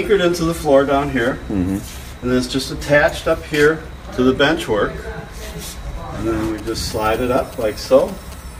anchored into the floor down here. Mm -hmm. And then it's just attached up here to the benchwork just slide it up like so.